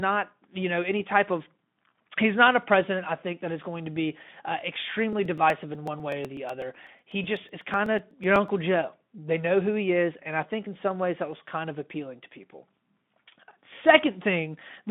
not, you know, any type of he's not a president i think that is going to be uh, extremely divisive in one way or the other he just is kind of your uncle joe they know who he is and i think in some ways that was kind of appealing to people second thing